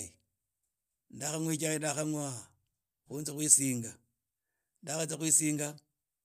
khu mwe ichai ndakha mwa ichai nda kha mwa ichai khu nzie kwisinga nda khatsia kwisinga